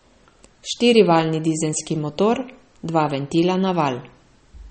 Štirivaljni dizelski motor, dva ventila na valj.